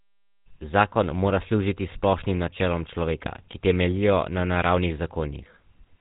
Zakon mora služiti splošnim načelom človeka, ki temeljijo na naravnih zakonih.